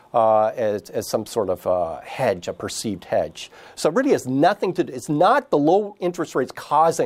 Uh, as, as, some sort of uh, hedge, a perceived hedge. So it really has nothing to do, it's not the low interest rates causing